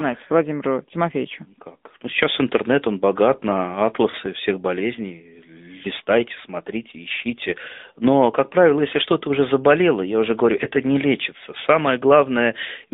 узнать Владимиру Тимофеевичу? Как? Ну, сейчас интернет, он богат на атласы всех болезней, листайте, смотрите, ищите. Но, как правило, если что-то уже заболело, я уже говорю, это не лечится. Самая главная